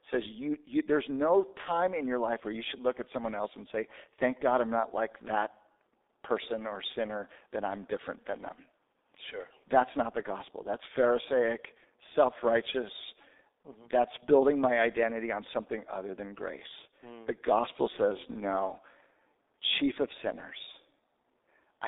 says you, you, there's no time in your life where you should look at someone else and say, Thank God I'm not like that person or sinner, that I'm different than them. Sure. That's not the gospel. That's Pharisaic, self righteous, Mm-hmm. That's building my identity on something other than grace. Mm. The gospel says, no, chief of sinners, I